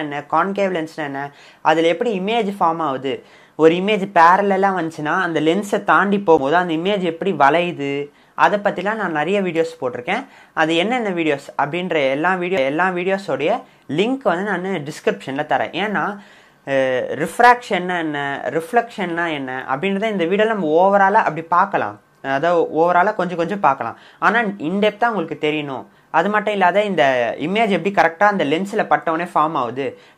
என்ன கான்கேவ் லென்ஸ்னால் என்ன அதில் எப்படி இமேஜ் ஃபார்ம் ஆகுது ஒரு இமேஜ் பேரலெல்லாம் வந்துச்சுன்னா அந்த லென்ஸை தாண்டி போகும்போது அந்த இமேஜ் எப்படி வளையுது அதை பற்றிலாம் நான் நிறைய வீடியோஸ் போட்டிருக்கேன் அது என்னென்ன வீடியோஸ் அப்படின்ற எல்லா வீடியோஸோடைய லிங்க் வந்து நான் டிஸ்கிரிப்ஷனில் தரேன் ஏன்னா ரிஃப்ராக்ஷன்னா என்ன ரிஃப்ளெக்ஷன்னா என்ன அப்படின்றத இந்த வீடியோவில் நம்ம ஓவராலாக அப்படி பார்க்கலாம் அதாவது ஓவராலாக கொஞ்சம் கொஞ்சம் பார்க்கலாம் ஆனால் இன்டெப்தான் உங்களுக்கு தெரியணும் அது மட்டும் இல்லாத இந்த இமேஜ் எப்படி கரெக்டாக அந்த லென்ஸில் பட்டவுடனே ஃபார்ம் ஆகுது